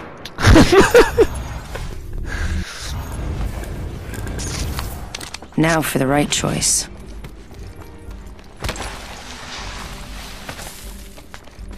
now for the right choice.